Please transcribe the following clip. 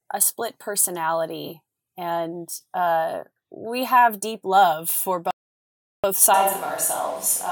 a split personality, and uh, we have deep love for both sides of ourselves.